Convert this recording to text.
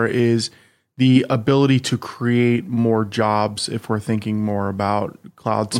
is the ability to create more jobs if we're thinking more about cloud mm-hmm.